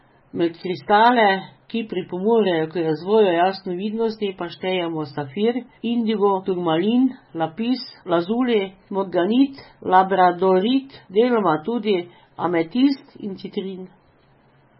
Med kristale, ki pripomorejo k razvoju jasnovidnosti, pa štejemo safir, indigo turmalin, lapis lazuli, morganit, labradorit, deloma tudi ametist in citrin.